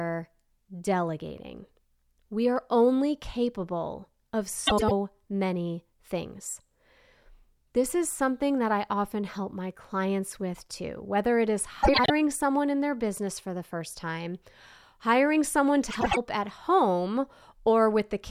delegating. We are only capable of so many things. This is something that I often help my clients with too, whether it is hiring someone in their business for the first time, hiring someone to help at home or with the